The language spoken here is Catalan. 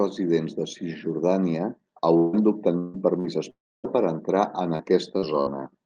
residents de Cisjordània hauran d'obtenir un permís per entrar en aquesta zona.